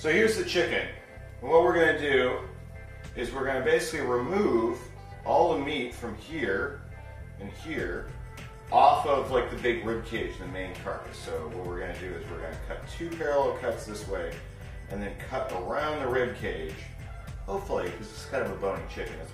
So here's the chicken. what we're going to do is we're going to basically remove all the meat from here and here off of like the big rib cage, the main carcass. So what we're gonna do is we're gonna cut two parallel cuts this way and then cut around the rib cage, hopefully, this is kind of a bony chicken, it's